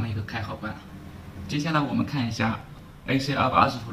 门一个开合关。接下来我们看一下 A C 二百二十伏电